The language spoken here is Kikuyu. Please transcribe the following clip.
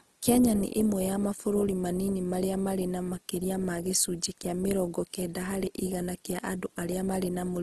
Kenya nĩ ĩmwe ya mabũrũri manini marĩa marĩ na makĩria ma gĩcunjĩ kĩa mĩrongokenda harĩ igana kĩa andũ arĩa marĩ na